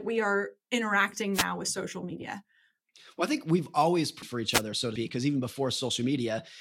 we are interacting now with social media. Well, I think we've always for each other, so to speak, because even before social media,